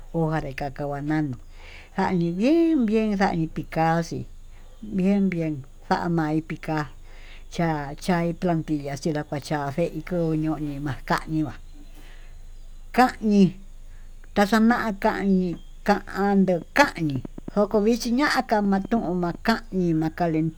hoja de kaka nguananu'u xanii bien bien xanii pikada chí bien bien, xami pika'a chai chai plantilla ya'a kuachá kueí kuu koñoñi makaiñi ma'a kañii taxaná kañii kanduu kani, kokovichi ñaka matunma'a kanii ma'a calentura